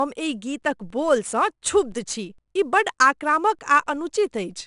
हम एहि गीतक बोलसँ क्षुब्ध छी। ई बड्ड आक्रामक आ अनुचित अछि।